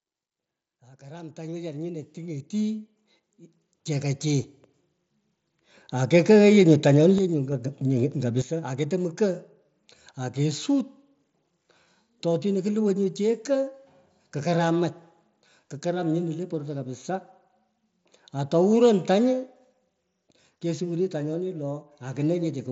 Aaa, karam tany kenai nyino tunget chekochi. Ake kognoi yee nyu tanyoni ye nyu kapisa ake to mko, akesut. Totini kuluwei nyu cheko, ku karamach, ku karam nyini lo porto kapisaa. Ao wuron tany kesuwini tanyoni lo, akunenyete